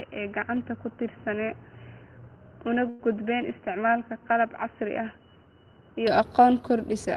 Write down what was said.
ee gacanta ku tiirsanaa una gudbeen isticmaalka qalab casri ah iyo aqoon korodhsi